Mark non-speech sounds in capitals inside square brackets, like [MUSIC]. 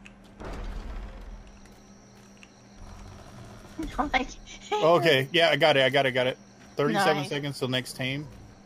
[LAUGHS] Oh, okay. Yeah, I got it. I got it. Got it. 37 nice. seconds till next tame.